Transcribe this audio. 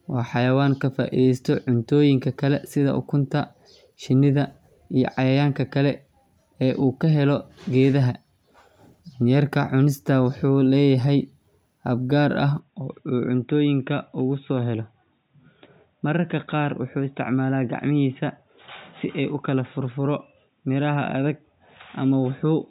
waa xayawaan ka faa’iideysta cuntooyinka kale sida ukunta, shinnida, iyo cayayaanka kale ee uu ka helo geedaha. Daayeerka cunista wuxuu leeyahay hab gaar ah oo uu cuntooyinka ugu soo helo, mararka qaar wuxuu isticmaalaa gacmahiisa si uu u kala furfuro miraha adag, ama wuxuu